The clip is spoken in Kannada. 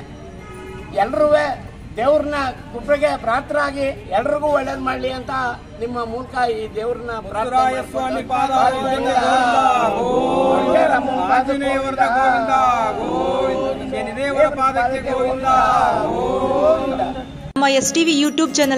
ಎಲ್ರೂ ದೇವ್ರನ್ನ ಕುಪ್ರಿಗೆ ಪ್ರಾರ್ಥರಾಗಿ ಎಲ್ರಿಗೂ ಒಳ್ಳೇದು ಮಾಡಲಿ ಅಂತ ನಿಮ್ಮ ಮೂಲಕ ಈ ದೇವ್ರನ್ನ ಪ್ರಾರ್ಥನೆ ಎಸ್ ಟಿವಿ ಯೂಟ್ಯೂಬ್ ಚಾನಲ್ಗೆ